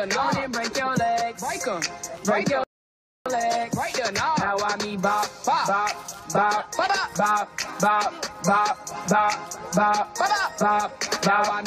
known and break your legs, break them, break your legs, break the known. Now I me bop, bop, bop, bop, bop, bop, bop, bop, bop, bop, bop, bop. Now I